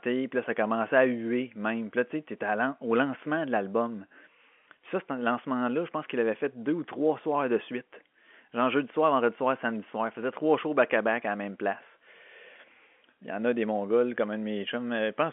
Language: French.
puis là, ça commençait à huer même. Puis là, tu sais, t'étais au lancement de l'album. Puis ça, ce lancement-là, je pense qu'il avait fait deux ou trois soirs de suite. Genre jeudi soir, vendredi soir, samedi soir. Il faisait trois shows back-à-back -à, la même place. Il y en a des Mongols, comme un de mes chums. Euh, je pense